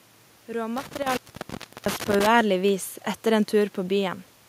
Råmaterialet uærlig vis etter en tur på byen,